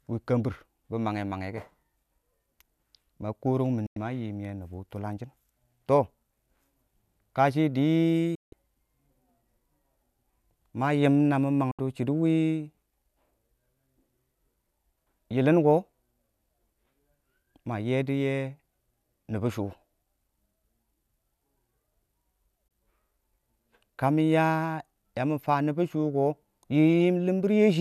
kɔmbɪr bɪ mange mange kɛ ma kɔɔrəng mɪn ma yiim yɛ nibɔ tʊlangshin tɔ kashɪ dɪ ma na mangds shɪdo wɪɪn yɪlɪn kɔ ma yii dɔ yɛ yamba shʊ kə mɪ ya ya mifa nibɔ shukɔ yɪ yiim limbir yɔ